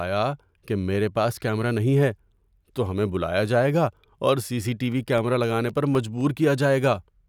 بتایا کہ میرے پاس کیمرا نہیں ہے تو ہمیں بلایا جائے گا اور C C T V camera لگانے پر مجبور کیا جائے گا۔